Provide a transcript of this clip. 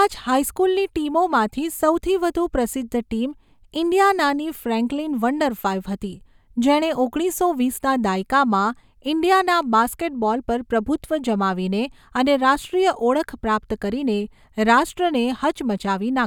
હાઈસ્કૂલની ટીમોમાંથી સૌથી વધુ પ્રસિદ્ધ ટીમ ઇન્ડિયાનાની ફ્રેન્કલિન વન્ડર ફાઈવ હતી, જેણે ઓગણીસો વીસના દાયકામાં ઇન્ડિયાના બાસ્કેટબોલ પર પ્રભુત્વ જમાવીને અને રાષ્ટ્રીય ઓળખ પ્રાપ્ત કરીને રાષ્ટ્રને હચમચાવી